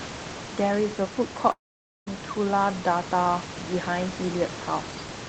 There IS A Food Court Telur Dadah behind Hilliard's House